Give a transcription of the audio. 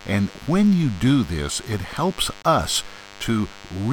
And when you do this, it helps us to